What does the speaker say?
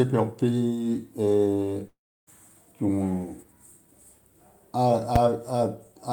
pyok pi ki gu a, a,